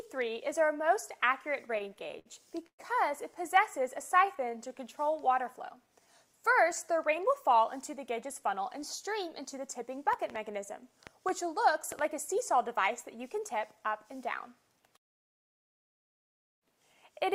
is our most accurate rain gauge because it possesses a siphon to control water flow. First, the rain will fall into the gauge's funnel and stream into the tipping bucket mechanism, which looks like a seesaw device that you can tip up and down. It